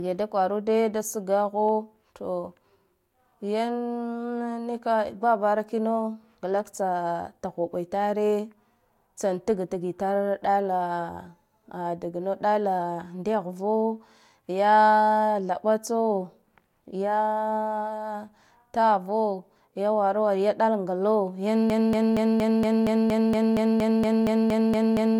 Dage da kwarude da sgaho to yan babaro kino galak tsa tuhubi tare tsa tga tgitare ɗala dehura, ya labatso ya tavo ya waraure ya ɗal nglo yan